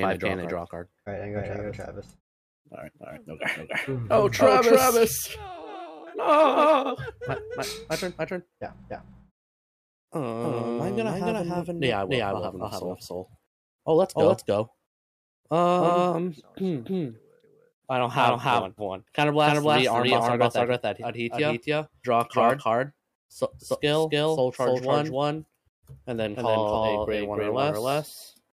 5k and I draw a card. All right, I go Travis. All right. No oh, oh, Travis! No. Oh. My, my turn. Yeah. Um, I'm gonna have enough. Yeah, I will. I'll have enough soul. Oh, let's go. Um, hmm. I don't have one. Counterblast three, armboss Argoth at Aditya, draw a card, so- skill, soul charge one, and then call a grade one or less.